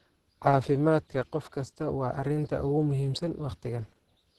"Caafimaadka qof kasta waa arrinta ugu muhiimsan waqtigan."